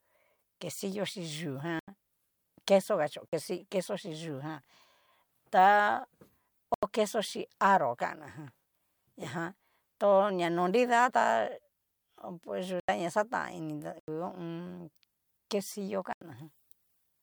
quesillo xi yu'u jan queso acho queso xi yu'u jan, ta ho queso xí aro kan ná jan ñajan tó ña no nida tá pues yu ta naxatan ini ta hu. ho o on. quesillo kan ná jan.